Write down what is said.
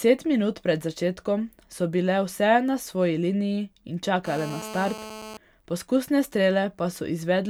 Deset minut pred začetkom so bile vse na svoji liniji in čakale na start, poskusne strele pa so izvedle